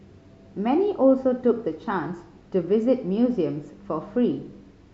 many also took the chance to visit museums for free